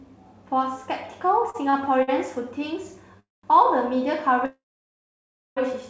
for sceptical Singaporeans who thinks all the media coverage is